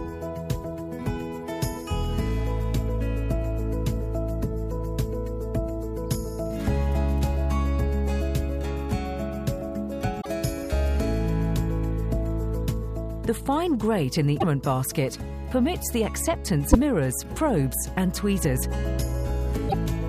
The fine grate in the instrument basket permits the acceptance mirrors, probes and tweezers.